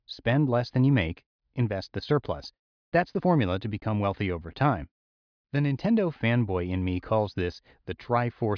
spend less than you make, invest the surplus. That's the formula to become wealthy over time. The Nintendo fanboy in me calls this the triforce